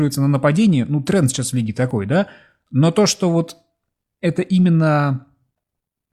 на нападении. Ну, тренд сейчас в лиге такой, да? Но то, что вот это именно